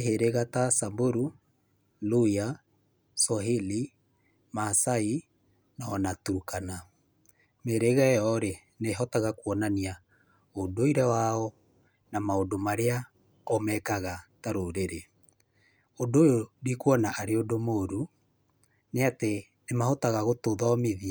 mĩhĩrĩga ta Samburu, Luhya, Swahili, Maasai na ona Turkana. Mĩhĩrĩga ĩno rĩ, nĩ ĩhotaga kwonania ũndũire wao na maũndũ marĩa o mekaga ta rũrĩrĩ. Ũndũ ũyũ ndikwona harĩ ũndũ mũrũ, nĩ atĩ nĩ mahotaga gũtũthomithia